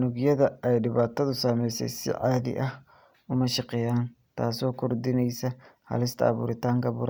Unugyada ay dhibaatadu saameysey si caadi ah uma shaqeeyaan, taasoo kordhinaysa halista abuuritaanka